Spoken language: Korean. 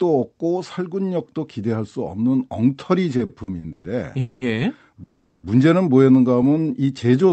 없고 살균력도 기대할 수 없는 엉터리 제품인데 예. 문제는 뭐였는가 하면 이